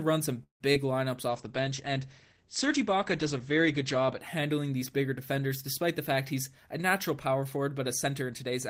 run some big lineups off the bench and Serge Ibaka does a very good job at handling these bigger defenders, despite the fact he's a natural power forward but a center in today's